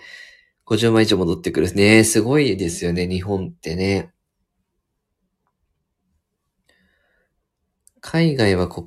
50万以上戻ってくるですね。すごいですよね、日本ってね。海外はこ